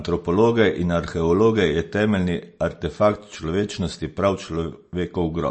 antropologe in arheologe je temeljni artefakt človečnosti prav človekov